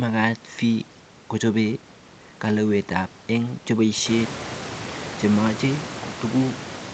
nemagat fee kochobe kalewelet eng cheboishee chemache tuguk